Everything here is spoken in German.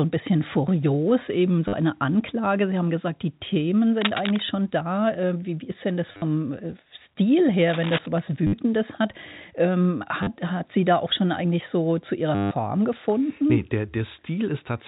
ein bisschen furios, eben so eine Anklage. Sie haben gesagt, die Themen sind eigentlich schon da. Äh, wie, wie ist denn das vom äh, Stil her, wenn das so was Wütendes hat? Ähm, hat, hat sie da auch schon eigentlich so zu ihrer Form gefunden? Nee, der, der Stil ist